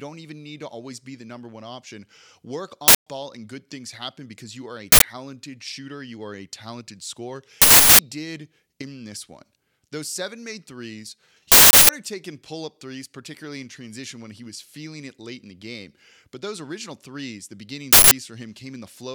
don't even need to always be the number one option. Work off ball and good things happen because you are a talented shooter. You are a talented scorer. He did in this one. Those seven made threes, he started taking pull up threes, particularly in transition when he was feeling it late in the game. But those original threes, the beginning threes for him, came in the flow